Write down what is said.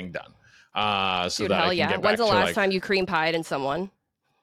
done. Uh, so Dude, that hell I can yeah. Get When's the last like, time you cream pied in someone?